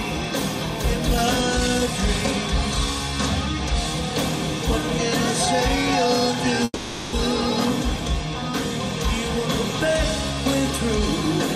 true